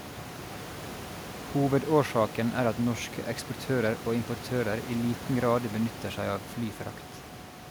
Hovedårsaken er at norske eksportører og importører i liten grad benytter seg av flyfrakt.